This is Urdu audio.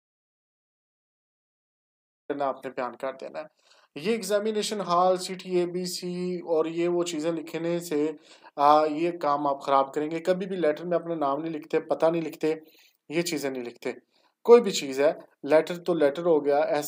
بات کرنا ہے آپ نے بیان کر دینا ہے یہ examination hall C T A B C اور یہ وہ چیزیں لکھنے سے یہ کام آپ خراب کریں گے کبھی بھی لیٹر میں اپنا نام نہیں لکھتے پتہ نہیں لکھتے یہ چیزیں نہیں لکھتے کوئی بھی چیز ہے لیٹر تو لیٹر ہو گیا